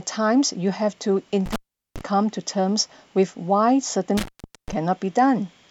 times you have to come to terms with why certain cannot be done